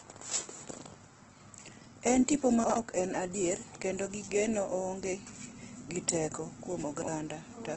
En tipo ma ok en adier kendo gikone, oonge gi teko kuom oganda,”